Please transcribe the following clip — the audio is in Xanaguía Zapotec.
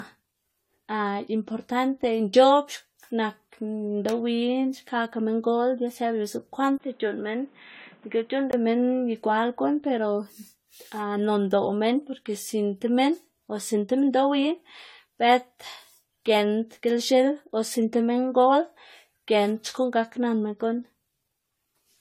naꞌ importante nc̲h̲oꞌb nak minndoꞌ win xkakga minngol ya sea biꞌltsa bekwaꞌnda c̲h̲uꞌnn minn nika c̲h̲uꞌnnda minn igwal guꞌn pero nondoꞌ minn, porke sin ti minn o sin tib minndoꞌ win bët giend gilx̱il o sin ti minngol giend xkuꞌn gaknanma guꞌn.